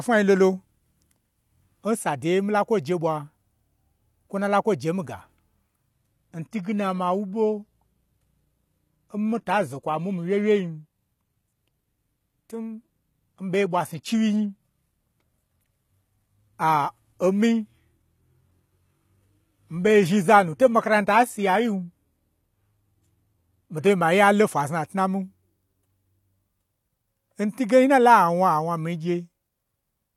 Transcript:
fnwai lolo, n sa deye nmila kwoje ɓwa, kwo n na lakwo je mii ga, n twuge na, ma wu ɓo n mita zakwa mwun mii wyewyein, tun, n mii ɓei bwa snu chiwyi nyi a omii, miɓei zhni zanu to makaranta siya yin, mitoi ma ye alo fwa zna n tnamin n twuge n nalo awna awna mii gye,